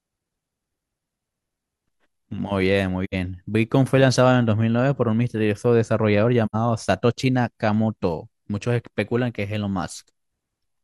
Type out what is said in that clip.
Muy bien, muy bien. Bitcoin fue lanzado en el 2009 por un misterioso desarrollador llamado Satoshi Nakamoto. Muchos especulan que es Elon Musk.